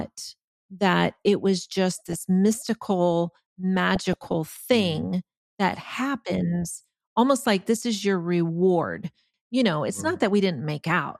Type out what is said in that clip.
that it was just this mystical, magical hmm. thing that happens almost like this is your reward. You know, it's not that we didn't make out,